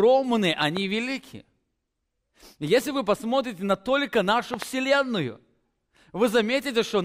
огромны, они велики. Если вы посмотрите на только нашу Вселенную, вы заметите, что